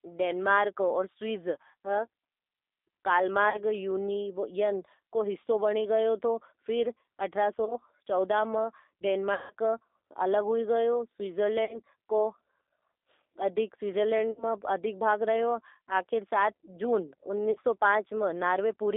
डेनमार्क और सवीज ई U union का हिस्सों बन गयो था। फिर अट्ठारह सौ चौदह में डेनमार्क अलग होई गयो थो।